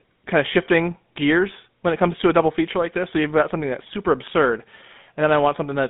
kind of shifting gears when it comes to a double feature like this. So you've got something that's super absurd, and then I want something